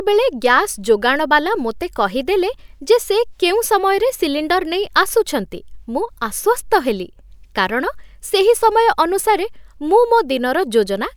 gas ଯୋଗାଣବାଲା ମୋତେ କହିଦେଲେ ଯେ ସେ କେଉଁ ସମୟରେ ସିଲିଣ୍ଡର୍ ନେଇ ଆସୁଛନ୍ତି, ମୁଁ ଆଶ୍ୱସ୍ତ ହେଲି, କାରଣ ସେହି ସମୟ ଅନୁସାରେ ମୁଁ ମୋ ଦିନର ଯୋଜନା